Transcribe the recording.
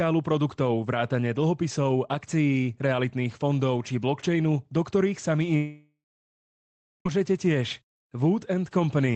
škálu produktov, vrátane dlhopisov, akcií, realitných fondov či blockchainu, do ktorých sami môžete tiež. Wood and Company.